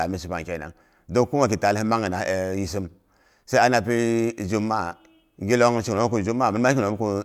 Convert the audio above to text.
italamispang kenang. Don kogwaki taal hinmang nyina e yisim, sai ana pi zhima'a gilong shenoko juma'a min ma yis nyinom ko